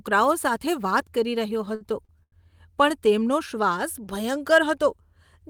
છોકરાઓ સાથે વાત કરી રહ્યો હતો પણ તેમનો શ્વાસ ભયંકર હતો.